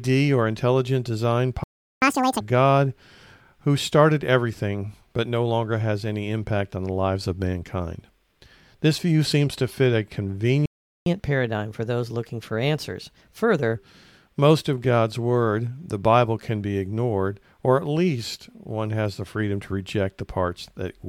ID, or intelligent design, postulates a God who started everything but no longer has any impact on the lives of mankind. This view seems to fit a convenient paradigm for those looking for answers. Further, most of God's Word, the Bible, can be ignored, or at least one has the freedom to reject the parts that